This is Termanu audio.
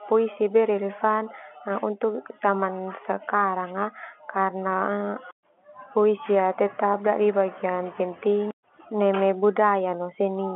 Puisi berelevan untuk jaman sekarang karna puisi penting neme budaya no seni.